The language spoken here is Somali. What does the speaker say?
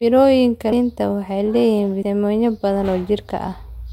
Mirooyinka liinta waxay leeyihiin fitamiino badan oo jidhka ah.